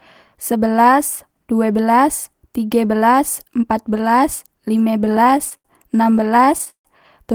sebelas due belas tige belas empat belas lime belas enam belas